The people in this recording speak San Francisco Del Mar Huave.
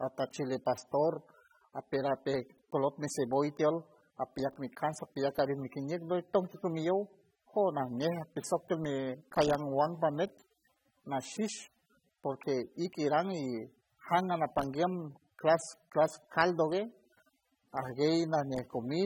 atar shile pastor aperaj pejej color meceboyiat apiyak micans apiyak carien mikiñej tonjo tok miyel jow najñe apisot toldmi cayan meawuand be nashish porque ikiran jan anapanguier clas caldo que aguey añej cane comide